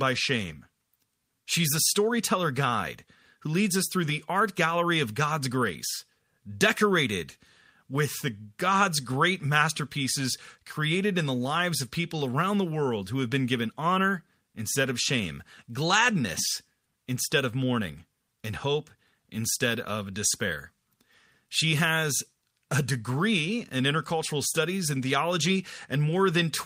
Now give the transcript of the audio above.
by shame. She's a storyteller guide who leads us through the art gallery of God's grace, decorated with the God's great masterpieces created in the lives of people around the world who have been given honor instead of shame, gladness instead of mourning, and hope instead of despair. She has a degree in intercultural studies and theology, and more than